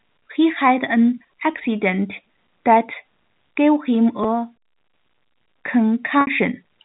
he had an accident that gave him a concussion.